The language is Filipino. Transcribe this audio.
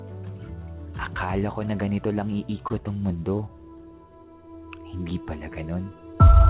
akala ko na ganito lang iikot ang mundo. Hindi pala ganun.